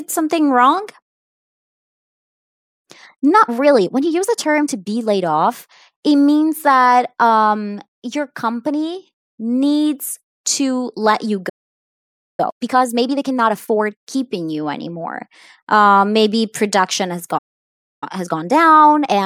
something wrong? Not really. When you use the term to be laid off, it means that um, your company needs to let you go because maybe they cannot afford keeping you anymore. Um, maybe production has gone has gone down,